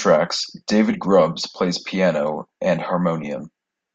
tracks David Grubbs plays piano and harmonium.